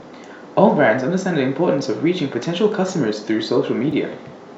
all brands understand the importance of reaching potential customers through social media